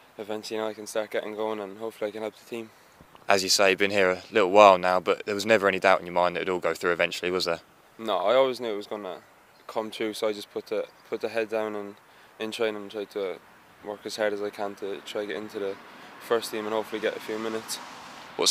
eventually now I can start getting going and hopefully I can help the team. As you say, you've been here a little while now, but there was never any doubt in your mind that it'd all go through eventually, was there? No, I always knew it was gonna come true, so I just put the put the head down and in training and tried to work as hard as I can to try get into the first team and hopefully get a few minutes. What